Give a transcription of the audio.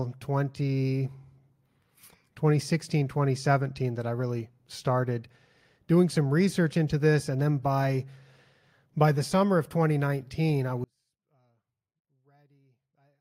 20, 2016, 2017 that I really started doing some research into this. And then by by the summer of 2019, I I,